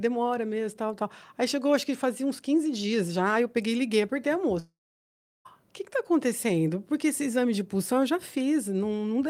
demora mesmo, tal, tal. Aí chegou, acho que fazia uns 15 dias já, aí eu peguei e liguei, apertei a moça. que está acontecendo? Porque esse exame de pulsão eu já fiz, não, não